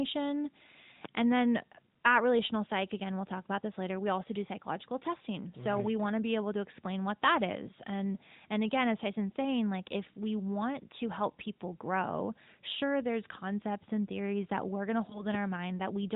information and then at Relational Psych, again, we'll talk about this later. We also do psychological testing, so right. we want to be able to explain what that is. And and again, as Tyson's saying, like if we want to help people grow, sure, there's concepts and theories that we're going to hold in our mind that we